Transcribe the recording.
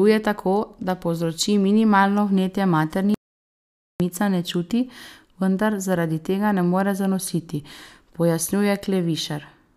Deluje tako, da povzroči minimalno vnetje maternice, samica ne čuti, vendar zaradi tega ne more zanositi, pojasnjuje Klevišar.